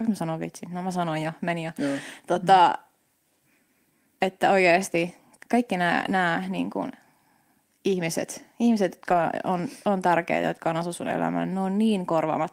Saanko mä sanoa vitsin? No mä sanoin jo, meni jo. Joo. Tota, että oikeasti kaikki nämä, nämä niin kuin ihmiset, ihmiset, jotka on, on tärkeitä, jotka on asunut sun elämään, ne on niin korvaamattomia